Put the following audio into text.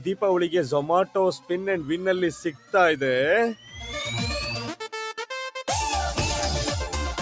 ದೀಪಾವಳಿಗೆ Zomato spin win ಅಲ್ಲಿ ಸಿಗ್ತಾ ಇದೆ